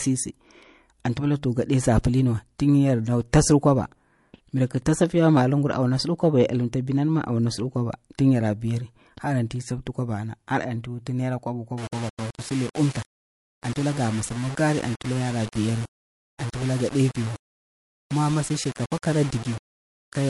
sisi, anta pila to ga ɗe zala filin wa, yar na tasir kwaba, mi yarki tasi a fiya malum gur auna suda, yara na ɗilimta bina suna suda kwaba, tin yara veyari, anti tsapti kwabana, har i wuti sule umtha, anta pila nga mas mi kikari anti pila yara viyari, anta pila gaɗe riwa, mwa kara mati shinkafa kara ɗinga nala ya